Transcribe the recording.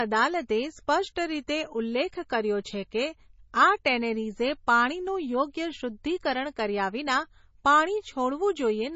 અદાલતે સ્પષ્ટ રીતે ઉલ્લેખ કર્યો છે કે આ ટેનેરીઝે પાણીનું યોગ્ય શુદ્ધિકરણ કર્યા વિના પાણી છોડવું જોઈએ